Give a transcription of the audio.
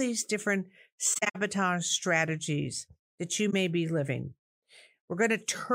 these different sabotage strategies that you may be living. We're going to turn